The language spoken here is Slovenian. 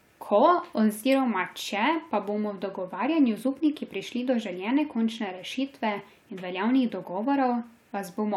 Ko, oziroma če, pa bomo v dogovarjanju z upniki prišli do željene končne rešitve in veljavnih dogovorov, vas bomo